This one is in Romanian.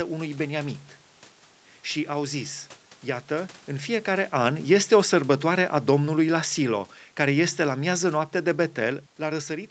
unui Beniamit. Și au zis, Iată, în fiecare an este o sărbătoare a Domnului la Silo, care este la miază noapte de Betel, la răsăritul